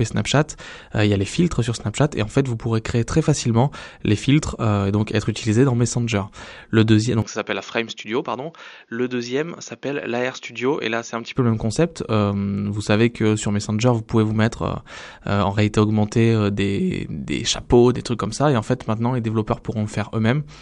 Snapchat. Euh, il y a les filtres sur Snapchat et en fait, vous pourrez créer très facilement les filtres et donc être utilisé dans Messenger. Le deuxième, donc ça s'appelle la Frame Studio, pardon. Le deuxième s'appelle l'AR Studio et là, c'est un petit peu le même concept. Vous savez que sur Messenger, vous pouvez vous mettre en réalité augmentée des, des chapeaux, des trucs comme ça. Et en fait, maintenant, les développeurs pourront le faire eux-mêmes.